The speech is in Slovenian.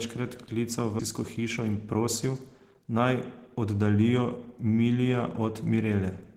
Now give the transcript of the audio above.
večkrat klical v produkcijsko hišo in prosil, naj oddaljijo Milija od Mirele.